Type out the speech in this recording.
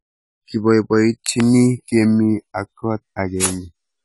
Kibaibaitynchini kemi ak kot agenge